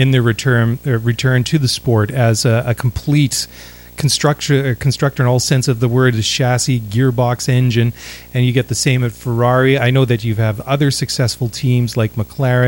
in their return uh, return to the sport as a, a complete constructor, uh, constructor in all sense of the word is chassis, gearbox, engine, and you get the same at Ferrari. I know that you have other successful teams like McLaren